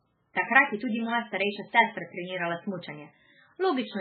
Takrat je tudi moja starejša sestra trenirala smučanje, logično